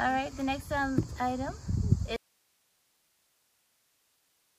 All right, the next um, item is